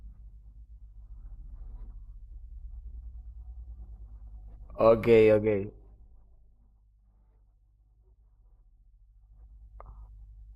Ok, ok.